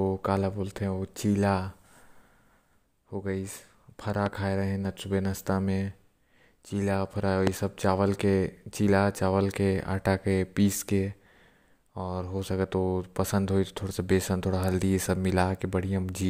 चिला खाएं आऊ सुबह नाश्ता म खाए रहें। रोटी आऊ आलू के सब्जी जेल ल अच्छा रोटी में घी लगा के आऊ सब्जी म मिर्ची के चटकारा आऊ मस्त हल्दी आऊ